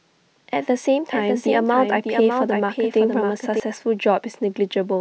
at the same time the amount I pay for the marketing from A successful job is negligible